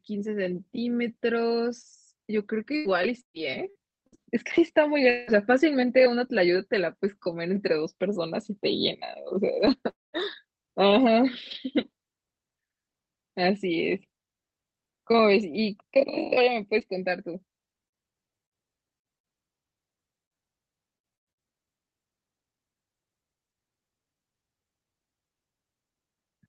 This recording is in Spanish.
15 centímetros. Yo creo que igual y sí, ¿eh? Es, es que sí está muy grande, o sea, fácilmente una tlayuda te la puedes comer entre dos personas y te llena, o sea, ajá, así es. ¿Cómo ves? ¿Y qué otra historia me puedes contar tú?